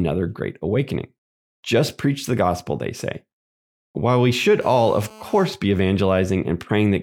another great awakening. Just preach the gospel, they say. While we should all, of course, be evangelizing and praying that